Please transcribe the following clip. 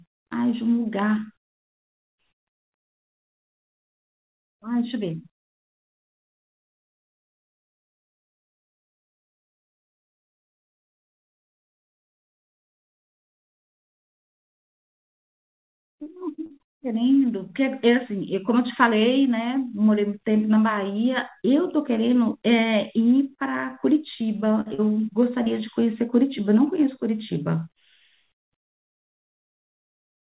Ai, de um lugar. Ai, deixa eu ver. Eu não tô Querendo, porque é assim, eu, como eu te falei, né? Morei muito tempo na Bahia. Eu tô querendo é, ir para Curitiba. Eu gostaria de conhecer Curitiba. Eu não conheço Curitiba.